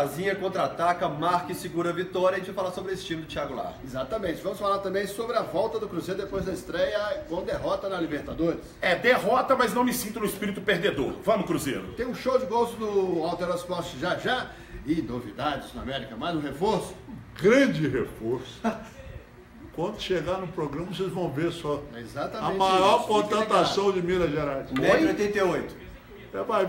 casinha, contra-ataca, marca e segura a vitória. A gente vai falar sobre esse time do Thiago Lar. Exatamente. Vamos falar também sobre a volta do Cruzeiro depois da estreia com derrota na Libertadores. É, derrota, mas não me sinto no espírito perdedor. Vamos, Cruzeiro. Tem um show de gols do Alteras Post já já. E novidades na América, mais um reforço. Grande reforço. Quando chegar no programa, vocês vão ver só. Exatamente. A maior isso. É contratação de Minas Gerais. 88. Você é, vai